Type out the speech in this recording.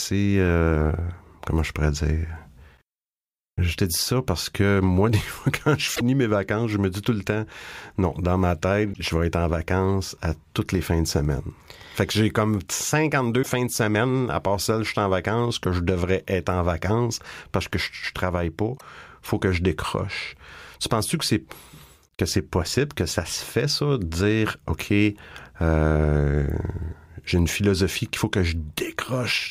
assez, euh, comment je pourrais dire, je te dis ça parce que moi, des fois, quand je finis mes vacances, je me dis tout le temps, non, dans ma tête, je vais être en vacances à toutes les fins de semaine. Fait que j'ai comme 52 fins de semaine, à part celles je suis en vacances, que je devrais être en vacances parce que je, je travaille pas. Faut que je décroche. Tu penses-tu que c'est que c'est possible, que ça se fait, ça, de dire, OK, euh, j'ai une philosophie qu'il faut que je décroche